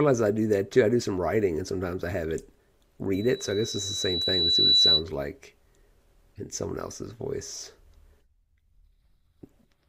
realize I do that too. I do some writing, and sometimes I have it read it. So I guess it's the same thing to see what it sounds like. in someone else's voice.